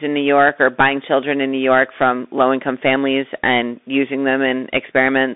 in New York or buying children in New York from low income families and using them in experiments